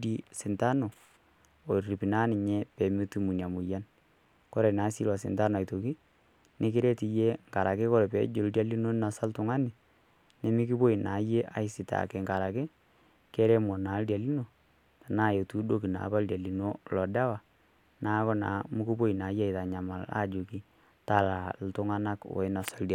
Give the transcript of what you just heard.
sithano orip naa ninye pemetum nia moyian kore naasi ilo sithano aitoki nikiret yiie araki kore pejo ldia lino nosa ltungani nimikupoi naa yie asitaki nkaraki keremo naa ldia lino tana itudoki naa ldia lino ilo ldawa naaku naa mikipoi naayie aitanyamal ajoki talaa ltunganak loinosa ldia